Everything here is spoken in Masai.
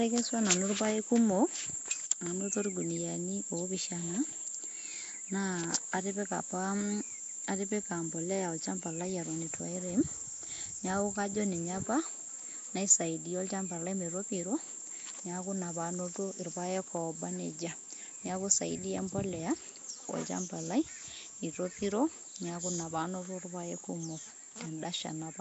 atekeswa nanu ilpaek kumok, anoto ilkuniani opishana na atipika apa atipika embolea olshamba lai eton etu airem, niaku kajo ninye apa nasaidia olchamba lai metopiro niaku ina panoto ilpaek obaneijia, niaku isaidia embolea olchamba lai itopiro niaku ina panoto ilpaek kumok tidia apa shan